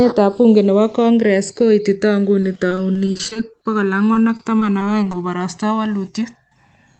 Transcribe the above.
lewenetab buunke nebo Congress , koitita nguni towunishek 412 kokabarasta walutiet